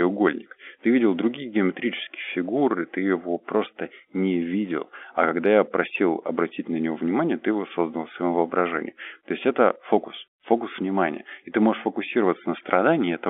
треугольник. Ты видел другие геометрические фигуры, ты его просто не видел. А когда я просил обратить на него внимание, ты его создал в своем воображении. То есть это фокус, фокус внимания. И ты можешь фокусироваться на страдании, это